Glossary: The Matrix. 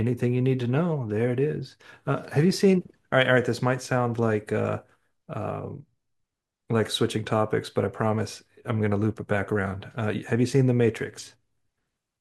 anything you need to know, there it is. Uh, have you seen? All right, all right. This might sound like uh, um like switching topics, but I promise I'm going to loop it back around. Uh, have you seen The Matrix?